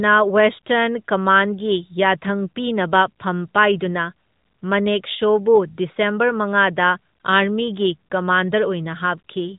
ꯑꯣꯏꯅ ꯋꯦꯁꯇꯔꯟ ꯀꯝꯃꯥꯟꯒꯤ ꯌꯥꯊꯪ ꯄꯤꯅꯕ ꯐꯝ ꯄꯥꯏꯗꯨꯅ ꯃꯅꯦꯛꯁꯣꯕꯨ ꯗꯤꯁꯦꯝꯕꯔ ꯃꯉꯥꯗ ꯑꯥꯔꯃꯤꯒꯤ ꯀꯃꯥꯟꯗꯔ ꯑꯣꯏꯅ ꯍꯥꯞꯈꯤ꯫